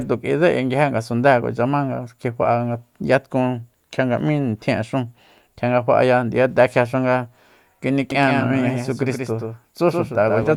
tu k'uitsek'ui nga nguije ngasundée kuacha ma nga kjifa'a nga yatkun kjia nga m'í nitjin'e xun kjia nga fa'aya ndiyate kjia nga kini'kien namíña jesukristo tsú xuta kuacha